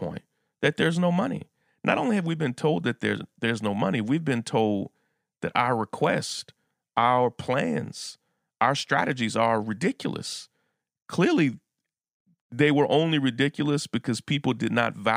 point that there's no money. Not only have we been told that there's, there's no money, we've been told that our requests, our plans, our strategies are ridiculous. Clearly, they were only ridiculous because people did not